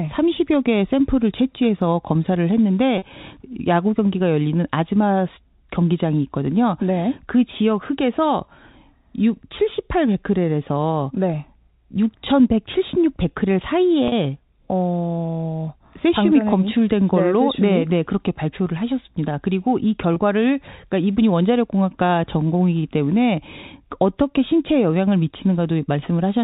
30여 개의 샘플을 채취해서 검사를 했는데 야구 경기가 열리는 아즈마 경기장이 있거든요. 네. 그 지역 흙에서 6, 78 베크렐에서 네. 6,176 베크렐 사이에 어... 세슘이 검출된 네, 걸로 네, 네, 그렇게 발표를 하셨습니다. 그리고 이 결과를 그러니까 이분이 원자력 공학과 전공이기 때문에 어떻게 신체에 영향을 미치는가도 말씀을